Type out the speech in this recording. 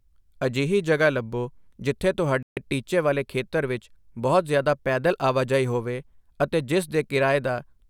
ਅਜਿਹੀ ਜਗ੍ਹਾ ਲੱਭੋ ਜਿੱਥੇ ਤੁਹਾਡੇ ਟੀਚੇ ਵਾਲੇ ਖੇਤਰ ਵਿੱਚ ਬਹੁਤ ਜ਼ਿਆਦਾ ਪੈਦਲ ਆਵਾਜਾਈ ਹੋਵੇ ਅਤੇ ਜਿਸ ਦੇ ਕਿਰਾਏ ਦਾ